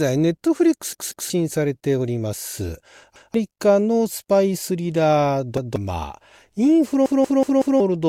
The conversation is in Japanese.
在、ネットフリックスで配信されております、アメリカのスパイスリラードラマ、インフロムザコール